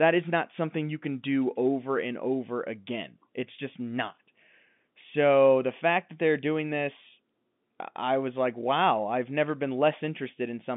That is not something you can do over and over again. It's just not. So the fact that they're doing this, I was like, wow, I've never been less interested in something